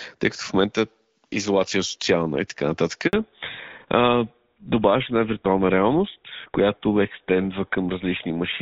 Тъй като в момента изолация социална и така нататък. добавяш една виртуална реалност, която екстендва към различни машини